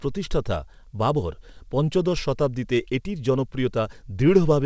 প্রতিষ্ঠাতা বাবর পঞ্চদশ শতাব্দীতে এটির জনপ্রিয়তা দৃঢ়ভাবে